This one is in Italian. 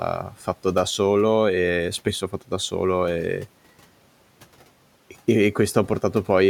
fatto da solo e spesso ho fatto da solo e e questo ha portato poi